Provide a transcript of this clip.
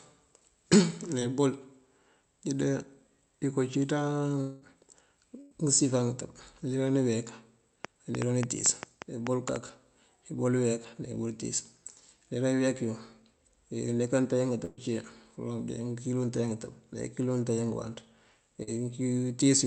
ne ebol yokoo acíiţañ: iliroŋ iyek, iliroŋ itíis, ebol kak, ebol yek, ebol itíis. Iliroŋ iyeek yun: ineekan ngëëntáajá ngëëtëb ací, ngëloŋ ucí ngëënkilo ngëëntáajá ngëëtëb, ne ngëënkilo ngëëntáajá ngëëwanţ. Itíis